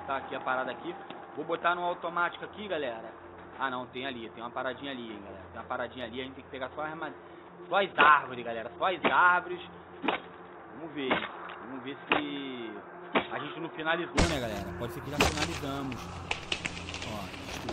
Soltar aqui a parada aqui. Vou botar no automático aqui, galera. Ah, não. Tem ali. Tem uma paradinha ali, hein, galera. Tem uma paradinha ali. A gente tem que pegar só as, só as árvores, galera. Só as árvores. Vamos ver. Vamos ver se... A gente não finalizou, né, galera? Pode ser que já finalizamos. Ó,